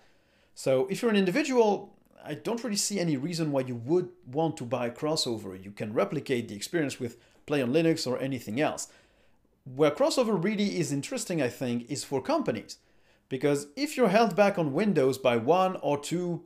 So if you're an individual, I don't really see any reason why you would want to buy a crossover. You can replicate the experience with Play on Linux or anything else. Where crossover really is interesting, I think, is for companies. Because if you're held back on Windows by one or two